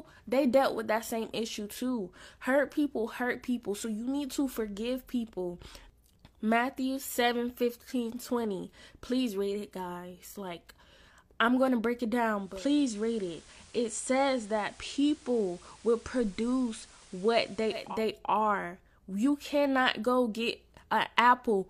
they dealt with that same issue too. Hurt people hurt people, so you need to forgive people. Matthew 7 15 20. Please read it, guys. Like, I'm going to break it down, but please read it. It says that people will produce what they are. You cannot go get an apple